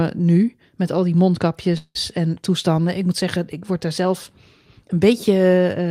nu. Met al die mondkapjes en toestanden. Ik moet zeggen, ik word daar zelf een beetje.